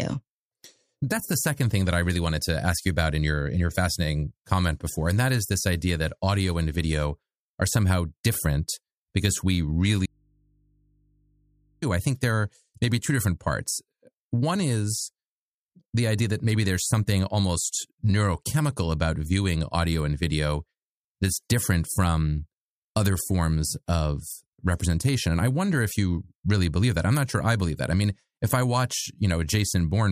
you. That's the second thing that I really wanted to ask you about in your in your fascinating comment before, and that is this idea that audio and video are somehow different because we really too, I think there are maybe two different parts. One is the idea that maybe there's something almost neurochemical about viewing audio and video that's different from other forms of representation. And I wonder if you really believe that. I'm not sure I believe that. I mean, if I watch, you know, a Jason Bourne